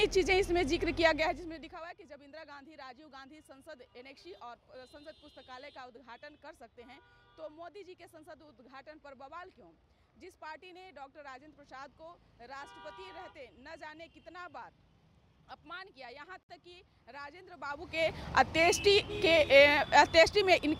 चीज़ें इसमें जिक्र किया गया है जिसमें लिखा हुआ है कि जब इंदिरा गांधी राजीव गांधी संसद एनेक्सी और संसद पुस्तकालय का उद्घाटन कर सकते हैं तो मोदी जी के संसद उद्घाटन पर बवाल क्यों जिस पार्टी ने डॉक्टर राजेंद्र प्रसाद को राष्ट्रपति रहते न जाने कितना बार अपमान किया यहाँ तक कि राजेंद्र बाबू के अत्येष्टि के अत्येष्टि में इनके